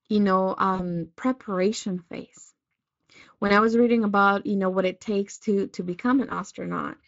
you know um preparation phase when i was reading about you know what it takes to to become an astronaut